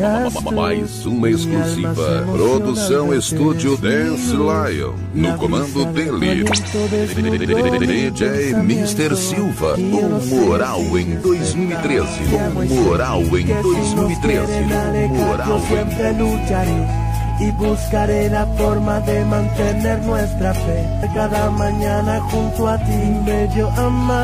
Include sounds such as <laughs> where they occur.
<laughs> tu. Mais uma exclusiva. Produção Estúdio Dance Lion. No comando dele. DJ Mr. Silva. O Moral em 2013. O Moral em 2013. Moral em 2013. y buscaré la forma de mantener nuestra fe cada mañana junto a ti un bello